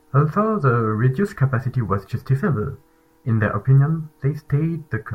Although the reduced capacity was justifiable in their opinion, they stayed the